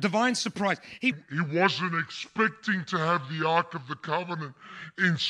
divine surprise. He, he wasn't expecting to have the Ark of the Covenant inside